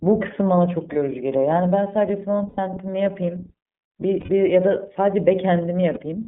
Bu kısım bana çok yorucu geliyor. Yani ben sadece frontend'imi yapayım. Bir, bir ya da sadece backend'imi yapayım.